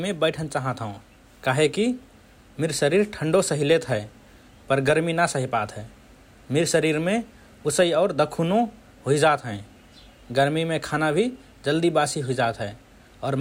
बैठन चाहत हओं । काहेकी मिर शरीर ठन्डो सहिलेत हए पर गर्मी न सहिपात हए । मिर शरीरमे उसइ और दखुनो हुइजात हए । गर्मीमे खाना भि जल्दि वासी हुइजात हए और